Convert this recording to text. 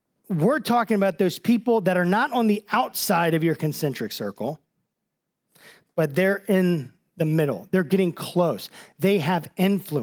we're talking about those people that are not on the outside of your concentric circle, but they're in the middle. They're getting close. They have influence.